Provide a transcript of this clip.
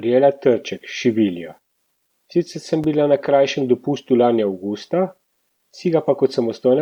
Gabrijela Trček, šivilja: "Sicer sem bila na krajšem dopustu lani avgusta, si ga pa kot samostojna